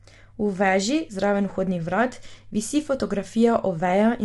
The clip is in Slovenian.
V veži, zraven vhodnih vrat, visi fotografija Oveja